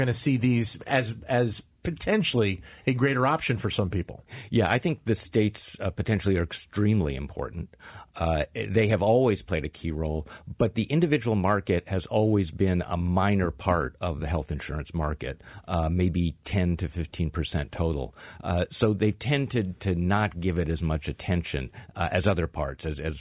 going to see these as as potentially a greater option for some people. Yeah, I think the states uh, potentially are extremely important. Uh, they have always played a key role, but the individual market has always been a minor part of the health insurance market, uh, maybe 10 to 15 percent total. Uh, so they've tended to not give it as much attention uh, as other parts, as, as